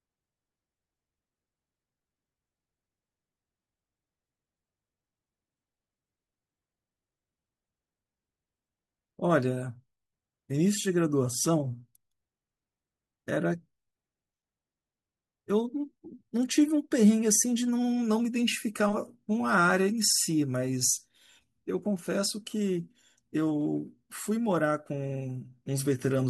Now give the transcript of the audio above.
Olha, início de graduação era. Eu não não tive um perrengue assim de não, não me identificar com a área em si, mas eu confesso que eu fui morar com uns veteranos